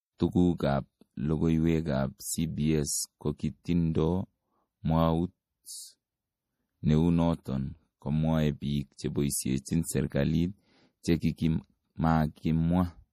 Tukukab lokooywek ab CBS kokitindo mwawuut neu noton komwae biik cheboysechin serikaliit chekimakimwaa .